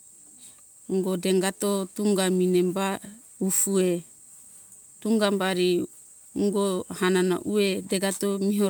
ungo dengato tunga minemba ufue tungam bari ungo hanana ue degato mihora